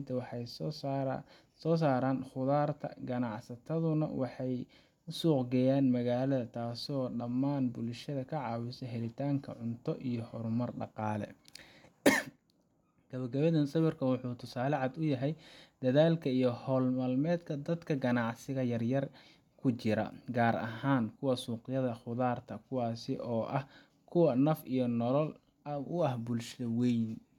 waxay soo saaraan khudaarta, ganacsataduna waxay u suuq geeyaan magaalada, taasoo dhammaan bulshada ka caawisa helitaanka cunto iyo horumar dhaqaale. Gabagabadii, sawirkan wuxuu tusaale cad u yahay dadaalka iyo hawl maalmeedka dadka ganacsiga yaryar ku jira, gaar ahaan kuwa suuqyada khudaarta, kuwaasi oo ah kuwa naf iyo nolol u ah bulsho weyn.